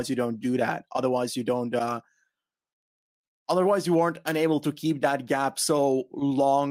you don't do that. Otherwise, you don't. Uh, otherwise, you weren't unable to keep that gap so long